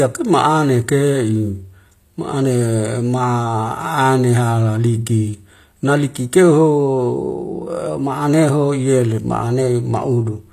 ma'ane ke im. ma'ane ma'ane hal liki na liki keuho wa ma'ane hu'yele ma'ane ma'udu.